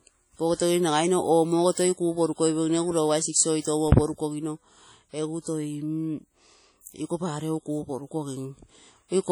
pogotogino nagaimo omo ogo toi ku poru kos pogino toi lougai sicso oito omo porukogino egu toi iko paro kuu poru kogim. Iko